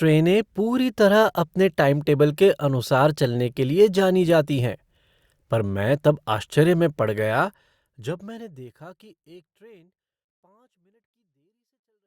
ट्रेनें पूरी तरह अपने टाइम टेबल के अनुसार चलने के लिए जानी जाती हैं पर मैं तब आश्चर्य में पड़ गया जब मैंने देखा कि एक ट्रेन पाँच मिनट की देरी से चल